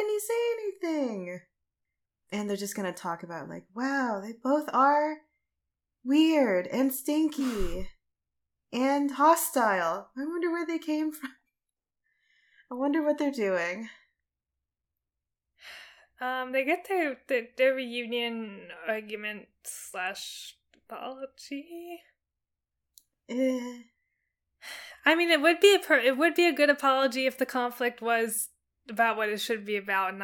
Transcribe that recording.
didn't he say anything? And they're just going to talk about, like, wow, they both are weird and stinky and hostile. I wonder where they came from. I wonder what they're doing. Um, they get their, their, their reunion argument slash apology. Eh. I mean, it would be a per- it would be a good apology if the conflict was about what it should be about and